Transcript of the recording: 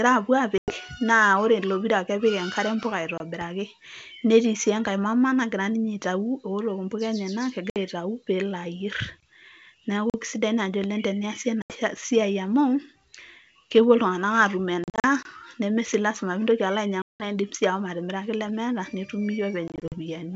apuo apik naa ore ilo pira kepik enkare mpuka aitobiraki. Netii sii enkae mama nagira ninye aitayu eotok impuka enyenak egira aitayu pelo ayier. Niaku kisidai naji oleng teniasi ena siai amu kepuo iltunganak atum endaa , neme sii lasima pintoki alo ainyiangu naa idim sii ashomoatimiraki lemeeta nitum iyie openy iropiyiani.